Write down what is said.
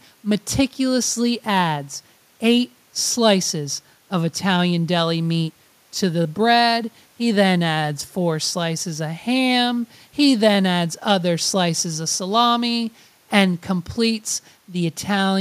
meticulously adds eight slices of Italian deli meat to the bread. He then adds four slices of ham. He then adds other slices of salami and completes the Italian